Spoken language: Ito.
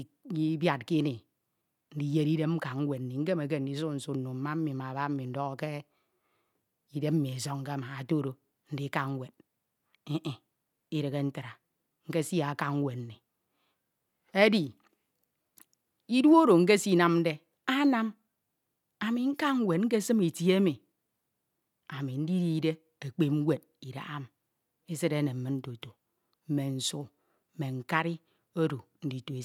nkesibiaddke ini ndiyere idem nka nwed, nkemeke ndia nsu nno mma mi ma baba mi ndọkhọ ke idem mi isoñke mak ndika nwed m m idighe ntra, ekesi kaka nued nni, edi idu oro ekesinamde anam ami nka nined nkesim itie emi ndidide ekpep niued idahami, esid enem min tutu, mme nsu, mme nkari oro ndito